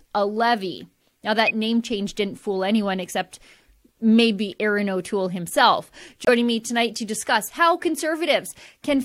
a levy. Now, that name change didn't fool anyone except maybe Erin O'Toole himself. Joining me tonight to discuss how conservatives can